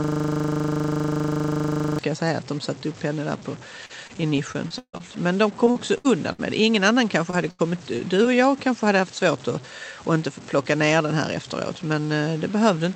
ska jag säga, att de satte upp henne där på, i nischen såklart. Men de kom också undan med det. Ingen annan kanske hade kommit, du och jag kanske hade haft svårt att och inte plocka ner den här efteråt. Men eh, det behövde inte